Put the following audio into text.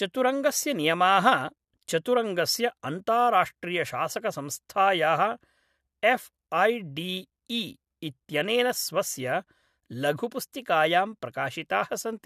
चतुरङ्गस्य नियमाः चतुरङ्गस्य अन्ताराष्ट्रियशासकसंस्थायाः एफ् ऐ डि इ इत्यनेन स्वस्य लघुपुस्तिकायां प्रकाशिताः सन्ति।